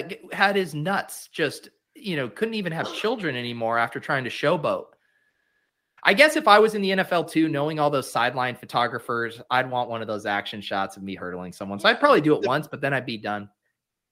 that had his nuts just, you know, couldn't even have children anymore after trying to showboat? I guess if I was in the NFL too, knowing all those sideline photographers, I'd want one of those action shots of me hurdling someone. So I'd probably do it once, but then I'd be done.